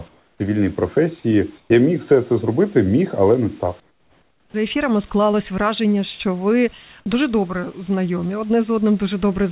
цивільній професії. Я міг все це зробити, міг, але не став. За ефірами склалось враження, що ви дуже добре знайомі. Одне з одним дуже добре